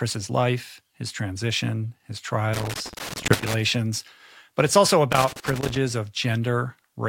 Chris's life, his transition, his trials, his tribulations, but it's also about privileges of gender,